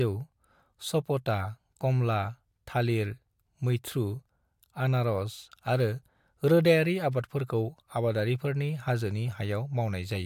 sapota, कमला, थालिर, मैथ्रु, आनार'स आरो रोदायारि आबादफोरखौ आबादारिफोरनि हाजोनि हायाव मावनाय